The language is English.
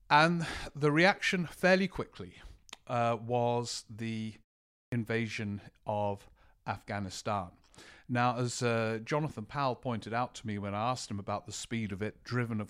And the reaction fairly quickly uh, was the invasion of Afghanistan. Now, as uh, Jonathan Powell pointed out to me when I asked him about the speed of it, driven, of